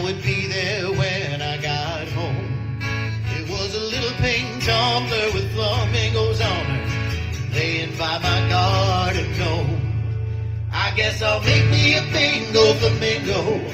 would be there when I got home. It was a little pink tumbler with flamingos on her, laying by my garden gnome. I guess I'll make me a bingo flamingo,